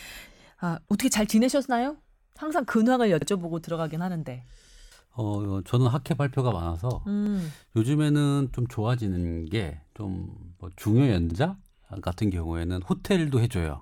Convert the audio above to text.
아, 어떻게 잘 지내셨나요? 항상 근황을 여쭤보고 들어가긴 하는데. 어, 저는 학회 발표가 많아서 음. 요즘에는 좀 좋아지는 게 좀 뭐 중요 연자 같은 경우에는 호텔도 해줘요.